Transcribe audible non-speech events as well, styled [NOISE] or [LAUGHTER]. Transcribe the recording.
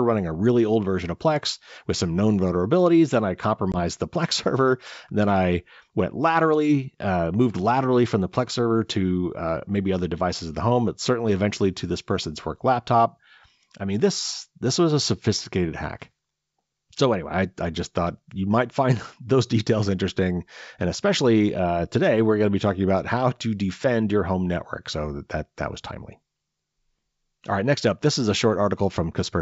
running a really old version of Plex with some known vulnerabilities. Then I compromised the [LAUGHS] Plex server. Then I went laterally, uh, moved laterally from the Plex server to uh, maybe other devices at the home, but certainly eventually to this person's work laptop. I mean, this this was a sophisticated hack so anyway, I, I just thought you might find [LAUGHS] those details interesting. And especially uh, today, we're going to be talking about how to defend your home network. So that, that, that was timely. All right, next up, this is a short article from Kaspersky.